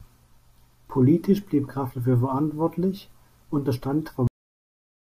Politisch blieb Graf dafür verantwortlich, unterstand formal weiterhin